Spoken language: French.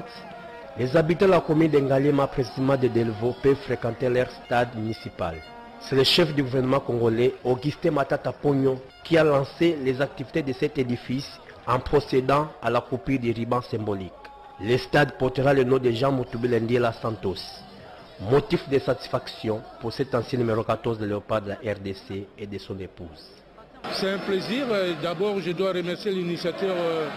les habitants de la commune d'Engalema, précisément de Delvaux, peuvent fréquenter leur stade municipal. C'est le chef du gouvernement congolais, Augustin Matata Pognon, qui a lancé les activités de cet édifice en procédant à la coupure des rubans symboliques. Le stade portera le nom de Jean la Santos. Motif de satisfaction pour cet ancien numéro 14 de Léopard de la RDC et de son épouse. C'est un plaisir. D'abord, je dois remercier l'initiateur euh,